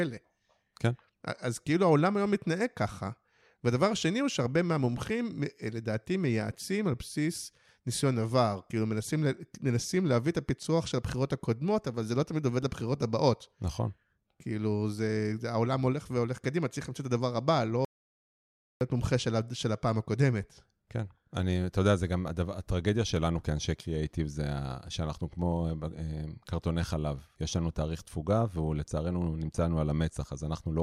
כן. אז כאילו העולם היום מתנהג ככה. והדבר השני הוא שהרבה מהמומחים, אה, לדעתי, מייעצים על בסיס ניסיון עבר. כאילו, מנסים, מנסים להביא את הפיצוח של הבחירות הקודמות, אבל זה לא תמיד עובד לבחירות הבאות. נכון. כאילו, זה, זה, העולם הולך והולך קדימה, צריך למצוא את הדבר הבא, לא להיות מומחה של, של הפעם הקודמת. כן. אני, אתה יודע, זה גם הדבר, הטרגדיה שלנו כאנשי קריאייטיב, זה שאנחנו כמו אה, קרטוני חלב. יש לנו תאריך תפוגה, והוא לצערנו נמצא לנו על המצח, אז אנחנו לא